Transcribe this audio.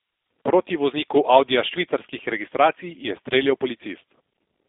Proti vozniku audija švicarskih registracij je streljal policist.